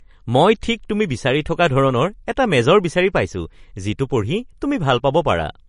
মই ঠিক তুমি বিচাৰি থকা ধৰণৰ এটা মেজৰ বিচাৰি পাইছোঁ যিটো পঢ়ি তুমি ভাল পাব পাৰা (অধ্যাপক)